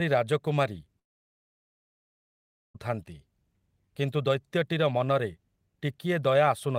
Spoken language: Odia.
ରାଜକୁମାରୀ, କରୁଥାନ୍ତି, କିନ୍ତୁ ଦୈତ୍ୟଟିର ମନରେ, ଟିକିଏ ଦୟା